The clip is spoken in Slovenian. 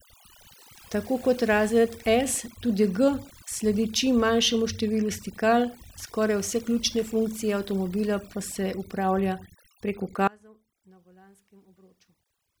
Tako kot razred S tudi G sledi čim manjšemu številu stikal, skoraj vse ključne funkcije avtomobila pa se upravlja prek ukazov